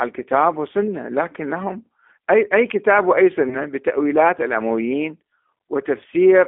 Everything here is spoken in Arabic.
الكتاب والسنة لكن لهم أي, أي كتاب وأي سنة بتأويلات الأمويين وتفسير